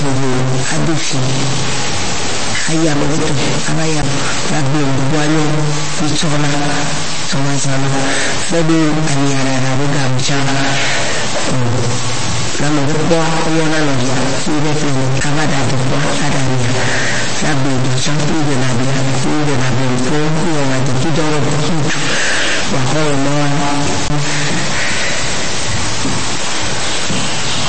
vovo a do fì. Ayi ameɖe tɔ ava yi Ne agblénukua nyɔ, mí tsɔna tsɔ va zãna. Né eɖo amiɖaɖa bé game tsã, o ne ameɖe kpɔa, e yɔna nɔvia mi yi va ƒlénè, a va ɖa dékua aɖa amia. Né agblɖɔe tsã, mi ɖéna blia, mi ɖéna agblé nukuwo, mi wɔna déku ɖɔ ɖe dzu. kpoa xɔlɔ̃ mawoa, nenema.